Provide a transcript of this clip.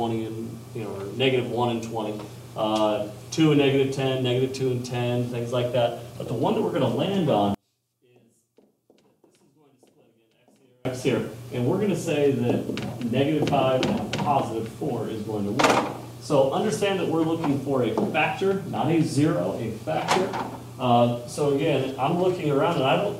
20 and, you know, negative 1 and 20, uh, 2 and negative 10, negative 2 and 10, things like that. But the one that we're going to land on is that this is going to split again, x here, x here. And we're going to say that negative 5 and positive 4 is going to work. So understand that we're looking for a factor, not a zero, a factor. Uh, so again, I'm looking around and I don't